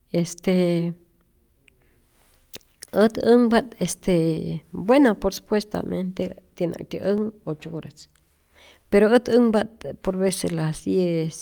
Estee ät änhpa't este bueno por supuestamente tiene wa'tyä anhu ocho horas, pero ät änhpa't por vece las diez